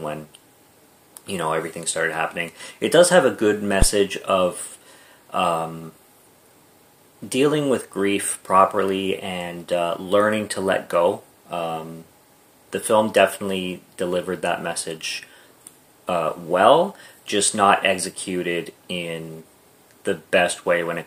when you know everything started happening. It does have a good message of um, dealing with grief properly and uh, learning to let go. Um, the film definitely delivered that message uh, well, just not executed in the best way when it